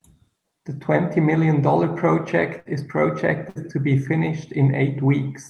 The twenty million dollar project is projected to be finished in eight weeks.